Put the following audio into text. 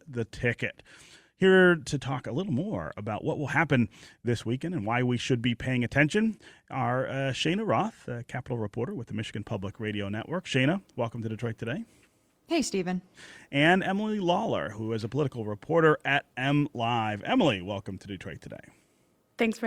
the ticket. Here to talk a little more about what will happen this weekend and why we should be paying attention are uh, Cheyna Roth, a Capitol reporter with the Michigan Public Radio Network. Cheyna, welcome to Detroit today. Hey, Stephen. And Emily Lawler, who is a political reporter at MLive. Emily, welcome to Detroit Today. Thanks for